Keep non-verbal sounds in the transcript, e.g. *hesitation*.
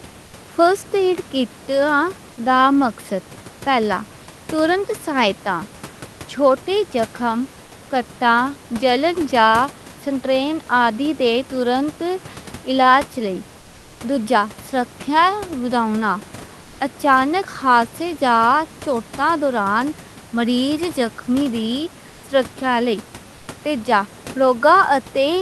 پہلی طبّی مدد کٹ *hesitation* دا مقصد، پہلا، تورنتی سہائتاں، چھوٹے زخم، کٹاں، جلناں جا سٹرین آدی دے تورنتی علاج لئی۔ دوجّا، سرکھیا ودھونا، اچانک حادثے جا چوٹن دوران مریض زخمی دی سرکھیا لئی۔ تیجا، روگاں اتے